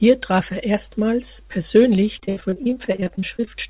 Hier traf er erstmals persönlich den von ihm verehrten Schriftsteller